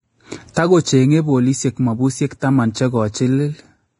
Takocheng�e boolisyeek mabusyeek taman che kochiliil